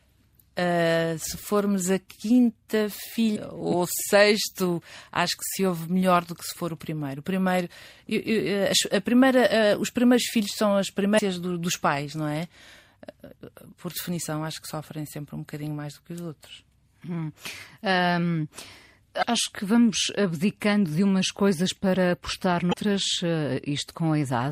Uh, se formos a quinta filha ou sexto, acho que se ouve melhor do que se for o primeiro. O primeiro, eu, eu, a primeira, uh, os primeiros filhos são as primeiras experiências do, dos pais, não é? Ah, por definição, acho que sofrem sempre um bocadinho mais do que os outros. Hum. Um, acho, que vamos abdicando de umas coisas para apostar noutras, isto com a idade,